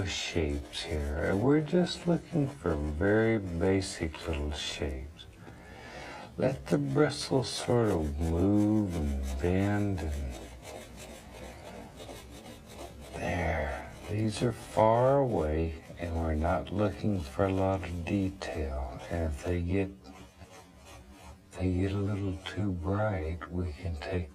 shapes here. And we're just looking for very basic little shapes. Let the bristles sort of move and bend and These are far away and we're not looking for a lot of detail. And if they get they get a little too bright, we can take